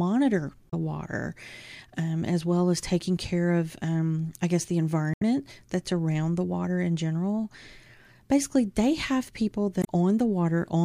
monitor the water, um, as well as taking care of, um, I guess, the environment that's around the water in general. Basically, they have people that on the water